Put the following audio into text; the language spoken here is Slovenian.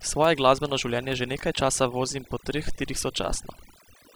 Svoje glasbeno življenje že nekaj časa vozim po treh tirih sočasno.